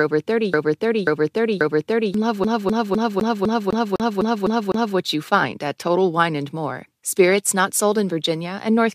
love what you find at Total Wine and More. Spirits not sold in Virginia and North